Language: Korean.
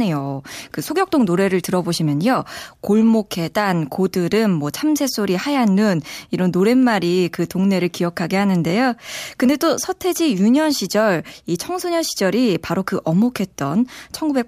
하네요. 그 소격동 노래를 들어보시면요. 골목 계단, 고드름, 뭐 참새 소리, 하얀 눈 이런 노랫말이 그 동네를 기억하게 하는데요. 근데 또 서태지 유년 시절, 이 청소년 시절이 바로 그 엄혹했던